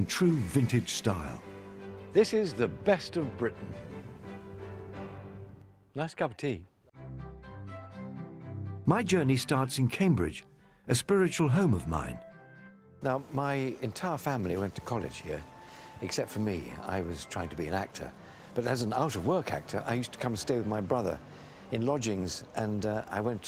true vintage style. This is the best of Britain. Nice cup of tea. My journey starts in Cambridge a spiritual home of mine. Now, my entire family went to college here, except for me. I was trying to be an actor. But as an out-of-work actor, I used to come stay with my brother in lodgings, and uh, I went